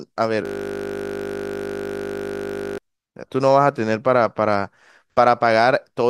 a ver, O sea, Tú no vas a tener para, para, para pagar todo